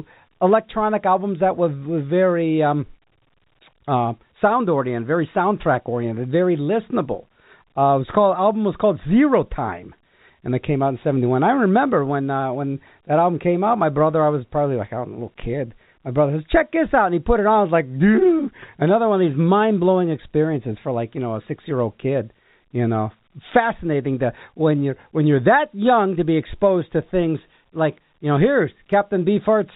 electronic albums that were, were very um, uh, sound oriented, very soundtrack oriented, very listenable. Uh, it was called album was called Zero Time, and it came out in '71. I remember when uh, when that album came out, my brother, I was probably like I was a little kid. My brother says, "Check this out," and he put it on. I was like, "Dude!" Another one of these mind blowing experiences for like you know a six year old kid. You know, fascinating that when you're when you're that young to be exposed to things like you know, here's Captain Beefheart's